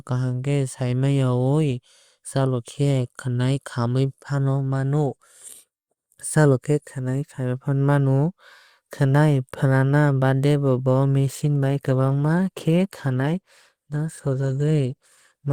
chalokhe khwnai khamui fano mano. Khwnai fwranma baade bo o machine bai kwbangma khe kwnai no sajokgwui